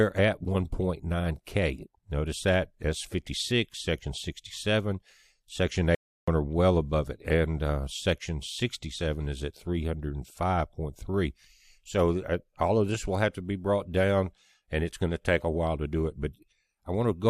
at 1.9K. Notice that S56, Section 67, Section 81 are well above it, and uh, Section 67 is at 305.3. So uh, all of this will have to be brought down, and it's going to take a while to do it. But I want to go